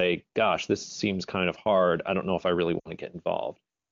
say gosh this seems kind of hard i don't know if i really want to get involved